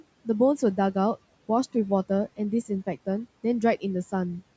the bones were dug out washed with water and disinfectant then dried in the sun